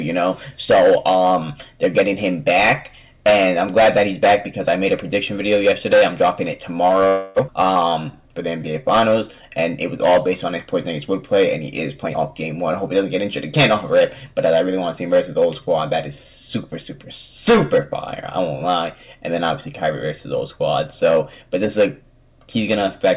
you know. So um, they're getting him back and I'm glad that he's back because I made a prediction video yesterday. I'm dropping it tomorrow um, for the NBA Finals, and it was all based on his Porzingis would play, and he is playing off game one. I hope he doesn't get injured again off rip, but I really want to see him versus old squad. That is super, super, super fire. I won't lie. And then obviously Kyrie versus old squad. So, but this is a he's gonna affect